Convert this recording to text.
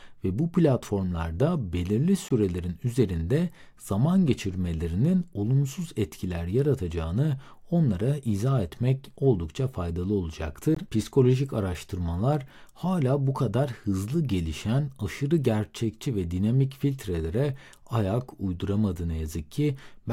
ve bu platformlarda belirli sürelerin üzerinde zaman geçirmelerinin olumsuz etkiler yaratacağını onlara izah etmek oldukça faydalı olacaktır. Psikolojik araştırmalar hala bu kadar hızlı gelişen aşırı gerçekçi ve dinamik filtrelere ayak uyduramadı ne yazık ki.